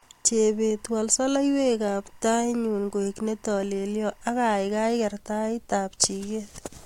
Chebet wal soloiwetab taitnyu koek netolelo ak kaikai ker taitab jikat